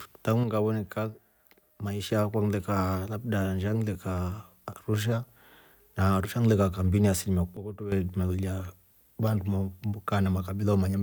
tangu ngawonika maisha yakwa ngile kaa labda nnsha labda ngilekaa arusha, na arusha ngile kaa kambini asilimia kubwa kwetre tuvelolya vandu mndu kaa na makabila umanye